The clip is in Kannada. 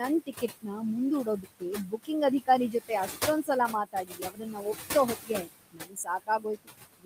ನನ್ ಟಿಕೆಟ್‌ನ ಮುಂದೂಡೋದಕ್ಕೆ ಬುಕಿಂಗ್ ಅಧಿಕಾರಿ ಜೊತೆ ಅಷ್ಟೊಂದ್ಸಲ ಮಾತಾಡಿ ಅವ್ರನ್ನ ಒಪ್ಸೋ ಹೊತ್ಗೆ ನಂಗ್ ಸಾಕಾಗೋಯ್ತು..‌ ರೋಸ್